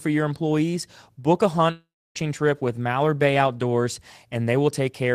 for your employees, book a hunt fishing trip with Mallard Bay Outdoors, and they will take care